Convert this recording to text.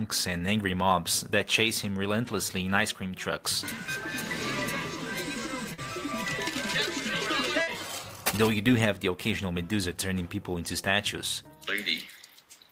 and angry mobs that chase him relentlessly in ice cream trucks. though you do have the occasional Medusa turning people into statues. Lady,